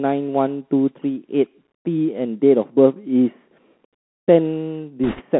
nine one two three eight T and date of birth is ten